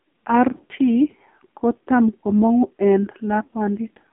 RT kotam komong'u en lakwandit.